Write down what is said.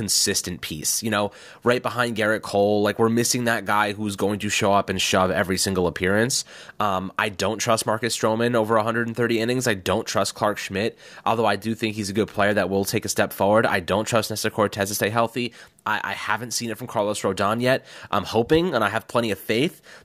consistent piece. You know, right behind Gerrit Cole, like, we're missing that guy guy who's going to show up and shove every single appearance. Um, I don't trust Marcus Stroman over 130 innings. I don't trust Clarke Schmidt, although I do think he's a good player that will take a step forward. I don't trust Nestor Cortes to stay healthy. I, I haven't seen it from Carlos Rodon yet. I'm hoping, and I have plenty of faith,